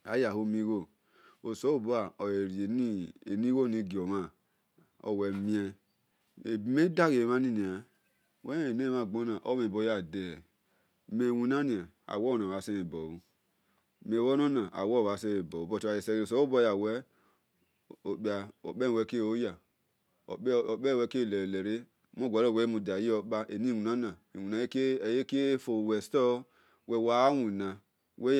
Aiyhahu-migho osalobua ole-rie rie ni ghoni giomhan owe mien ebi men daghe bho-nia mewinania awe obha-selenbolu buti oghe se ghe nosolubua yahwe okpia okpihe nuwe keloya mudia-yemhana eniwinana eyakhie fobhuwe store wogha wina